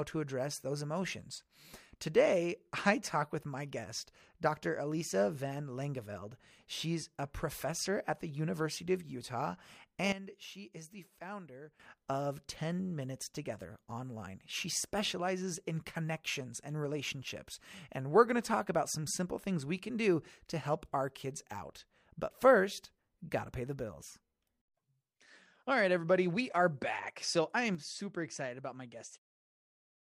to address those emotions. Today, I talk with my guest, Dr. Alisa Van Langeveld. She's a professor at the University of Utah, and she is the founder of 10 Minutes Together online. She specializes in connections and relationships, and we're going to talk about some simple things we can do to help our kids out. But first, gotta pay the bills. All right, everybody, we are back. So I am super excited about my guest today. Dr.